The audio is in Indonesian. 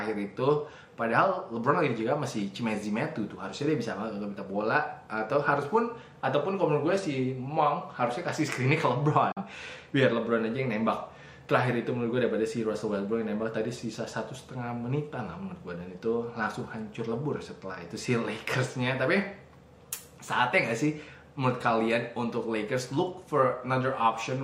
itu padahal LeBron lagi juga masih cimezi metu tuh harusnya dia bisa banget minta bola atau harus pun ataupun kalau menurut gue si Monk harusnya kasih screennya ke LeBron biar LeBron aja yang nembak terakhir itu menurut gue daripada si Russell Westbrook yang nembak tadi sisa satu setengah menitan lah menurut gue dan itu langsung hancur lebur setelah itu si Lakersnya tapi saatnya gak sih menurut kalian untuk Lakers look for another option